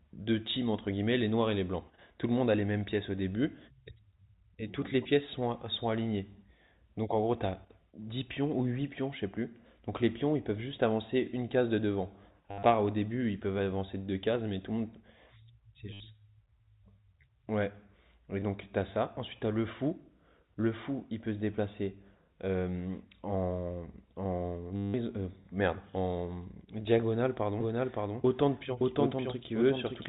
deux teams entre guillemets, les noirs et les blancs. Tout le monde a les mêmes pièces au début et toutes les pièces sont, sont alignées. Donc en gros, t'as 10 pions ou 8 pions, je sais plus. Donc les pions, ils peuvent juste avancer une case de devant. À part au début, ils peuvent avancer de deux cases, mais tout le monde. C'est juste. Ouais. Et donc t'as ça. Ensuite, t'as le fou. Le fou, il peut se déplacer euh, en, en horiz- euh, merde, en diagonale, pardon. Autant de pions, autant de trucs qu'il veut sur toutes